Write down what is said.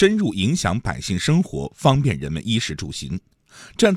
深入影响百姓生活，方便人们衣食住行。站